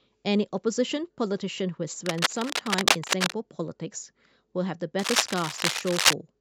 any opposition politician who has spent some time in Singapore politics will have the battle scars to show for